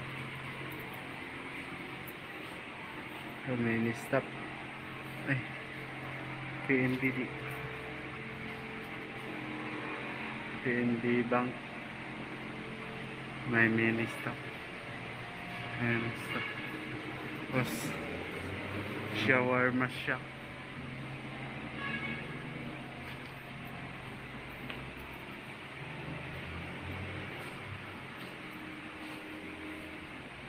How many stop ay eh, PNBD PNB Bank may mini stop and stop was shower masyap